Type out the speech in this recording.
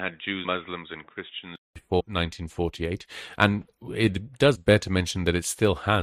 had Jews, Muslims, and Christians before 1948. And it does bear to mention that it still